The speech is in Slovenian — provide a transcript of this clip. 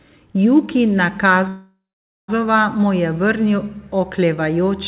Juki Nakazava mu je vrnil oklevajoč